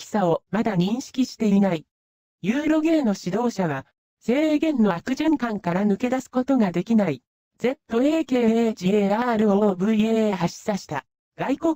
さをまだ認識していない。ユーロゲーの指導者は、制限の悪循環から抜け出すことができない。ZAKAGAROVA 発射した。外交